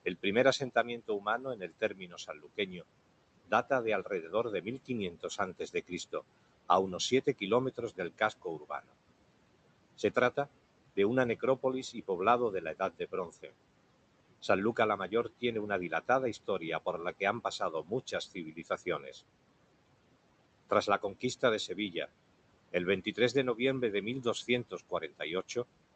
El primer asentamiento humano en el término sanluqueño data de alrededor de 1500 Cristo, a unos 7 kilómetros del casco urbano. Se trata de una necrópolis y poblado de la Edad de Bronce. San Luca la Mayor tiene una dilatada historia por la que han pasado muchas civilizaciones. Tras la conquista de Sevilla el 23 de noviembre de 1248,